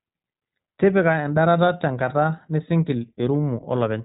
tipika endarata tenakata nisingil erumu olopeny